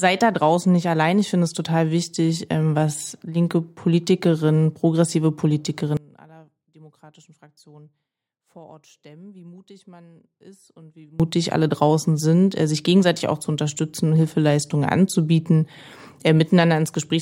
seid da draußen nicht allein. Ich finde es total wichtig, ähm, was linke Politikerinnen, progressive Politikerinnen mutig alle draußen sind, äh, sich gegenseitig auch zu unterstützen, Hilfeleistungen anzubieten äh, miteinander ins Gespräch